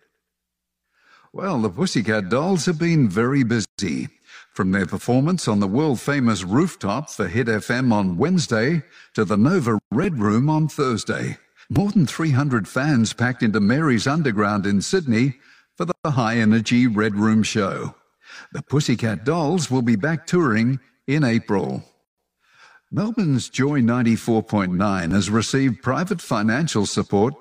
Well, the Pussycat Dolls have been very busy. From their performance on the world famous rooftop for Hit FM on Wednesday to the Nova Red Room on Thursday. More than 300 fans packed into Mary's Underground in Sydney for the high energy Red Room show. The Pussycat Dolls will be back touring in April. Melbourne's Joy 94.9 has received private financial support